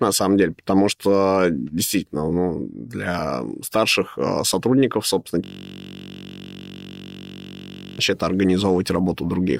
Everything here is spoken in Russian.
на самом деле, потому что действительно ну, для старших э, сотрудников, собственно, задача – это организовывать работу других,